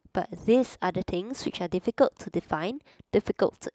but these are the things which are difficult to define difficult to